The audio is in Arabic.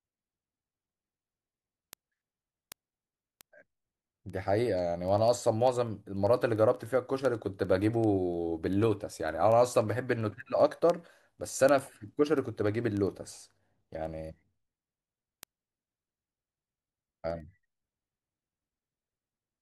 دي حقيقة يعني وأنا أصلا معظم المرات اللي جربت فيها الكشري كنت بجيبه باللوتس يعني أنا أصلا بحب النوتيلا أكتر بس أنا في الكشري كنت بجيب اللوتس يعني آه،